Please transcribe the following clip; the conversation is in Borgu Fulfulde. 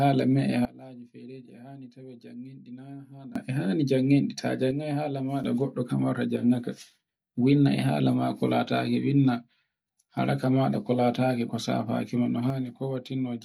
hala ji fere a hani tawe janngindi ha hala. E hani janginde, ta janndai hale men goɗɗo tawe. Winda e hala maako lataki winda haraka maɗa ko lataki ko safaki moɗn hana ko wattingo